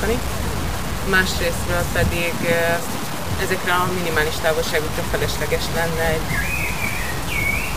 másrésztről pedig uh, ezekre a minimális távolságokra felesleges lenne egy